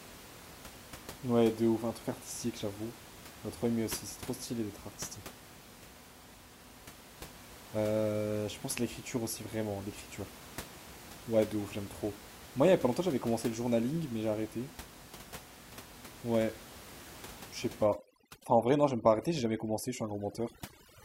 ouais. Ouais, de ouf, un truc artistique, j'avoue. J'aurais trop aimé aussi, c'est trop stylé d'être artistique. Euh, je pense l'écriture aussi, vraiment, l'écriture. Ouais, de ouf, j'aime trop. Moi, il y a pas longtemps, j'avais commencé le journaling, mais j'ai arrêté. Ouais, je sais pas. Enfin, en vrai, non, j'aime pas arrêter, j'ai jamais commencé, je suis un gros menteur.